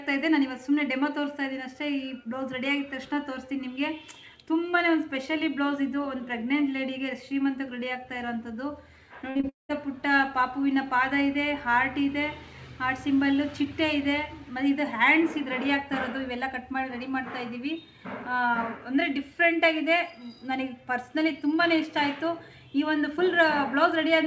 ಆಗ್ತಾ ಇದೆ ನಾನು ಇವತ್ತು ಸುಮ್ಮನೆ ಡೆಮೋ ತೋರಿಸ್ತಾ ಇದ್ದೀನಿ ಅಷ್ಟೇ ಈ ಬ್ಲೌಸ್ ರೆಡಿ ಆಗಿದ ತಕ್ಷಣ ತೋರಿಸ್ತೀನಿ ನಿಮಗೆ ತುಂಬಾ ಒಂದು ಸ್ಪೆಷಲಿ ಬ್ಲೌಸ್ ಇದು ಒಂದು ಪ್ರೆಗ್ನೆಂಟ್ ಲೇಡಿಗೆ ಶ್ರೀಮಂತಕ್ಕೆ ರೆಡಿ ಆಗ್ತಾ ಇರೋವಂಥದ್ದು ನೋಡಿ ಪುಟ್ಟ ಪುಟ್ಟ ಪಾಪುವಿನ ಪಾದ ಇದೆ ಹಾರ್ಟ್ ಇದೆ ಹಾರ್ಟ್ ಸಿಂಬಲ್ಲು ಚಿಟ್ಟೆ ಇದೆ ಮತ್ತು ಇದು ಹ್ಯಾಂಡ್ಸ್ ಇದು ರೆಡಿ ಆಗ್ತಾ ಇರೋದು ಇವೆಲ್ಲ ಕಟ್ ಮಾಡಿ ರೆಡಿ ಮಾಡ್ತಾ ಇದ್ದೀವಿ ಅಂದರೆ ಡಿಫ್ರೆಂಟಾಗಿದೆ ನನಗೆ ಪರ್ಸ್ನಲಿ ತುಂಬಾ ಇಷ್ಟ ಆಯಿತು ಈ ಒಂದು ಫುಲ್ ಬ್ಲೌಸ್ ರೆಡಿ